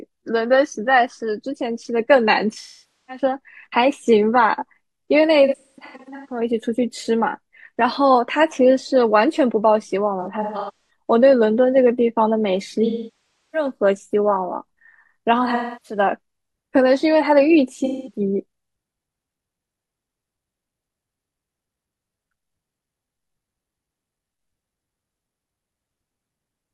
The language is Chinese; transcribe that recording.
伦敦实在是之前吃的更难吃，说还行吧。因为那一次是他跟他朋友一起出去吃嘛，然后他其实是完全不抱希望了。他说我对伦敦这个地方的美食何希望了。然后他的，可能是因为他的预期低，